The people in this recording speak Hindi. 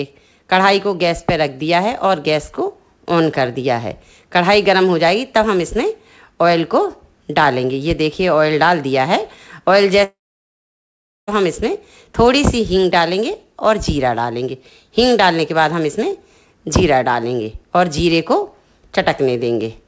कढ़ाई को गैस पे रख दिया है और गैस को ऑन कर दिया है कढ़ाई गर्म हो जाएगी तब हम इसमें ऑयल को डालेंगे ये देखिए ऑयल डाल दिया है ऑयल जैसे हम इसमें थोड़ी सी हींग डालेंगे और जीरा डालेंगे हींग डालने के बाद हम इसमें जीरा डालेंगे और जीरे को चटकने देंगे